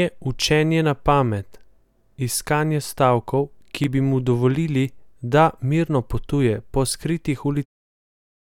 učenje na pamet, iskanje stavkov, ki bi mu dovolili, da mirno potuje po skritih ulicah svojega